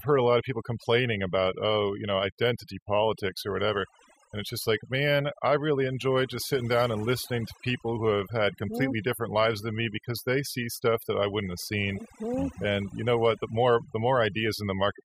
heard a lot of people complaining about oh you know identity politics or whatever and it's just like, man, I really enjoy just sitting down and listening to people who have had mm-hmm. completely mm-hmm. different lives than me because they see stuff that I wouldn't have seen. Mm-hmm. mm-hmm. And you know what? The more the more ideas in the marketplace,